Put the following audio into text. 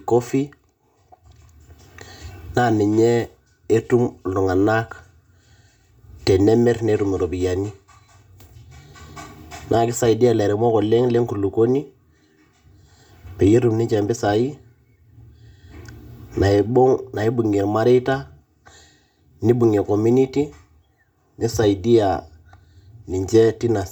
coffee, naa ninye etum iltung'anak tenemir netum iropiyiani. Naa keisaidia ilairemok oleng' lenkulukuoni peyie etum ninche impisai naibung'ie ilmareita neibung'ie community, neisaidia ninche teina